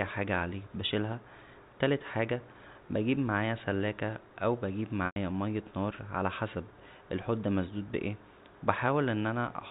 حاجه عليه بشيلها تالت حاجه بججيب معايا سلاكه او بجيب معايا مياة نار على حسب الحوض مسدود ب ايه واحاول ان انا